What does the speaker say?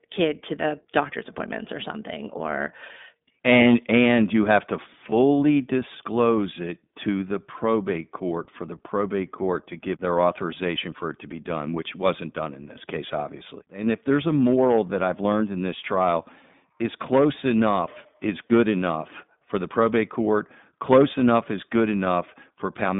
kid to the doctor's appointments or something or and and you have to fully disclose it to the probate court for the probate court to give their authorization for it to be done, which wasn't done in this case, obviously. And if there's a moral that I've learned in this trial, is close enough is good enough for the probate court, close enough is good enough for Palmetto